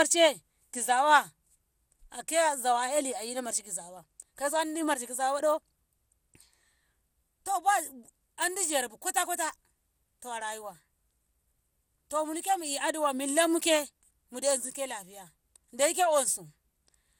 marshe ki zawa ake azau e'li a ina marshe ki zawa kauso andi marshe ki zawado? to ba- andi jeabu kota kota to a rayuwa to munike mu'e addu'a millammuke ke daisu ke lafiya dai ansu